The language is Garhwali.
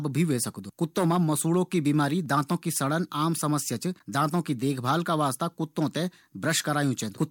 भी ह्वे सकदू। कुत्तों का मसूड़ों की बिमारी, दांतों की सड़न आम समस्या च। दांतों की देखभाल का वास्ता कुत्तों थें ब्रश करायूँ चैन्दु। कुत्तों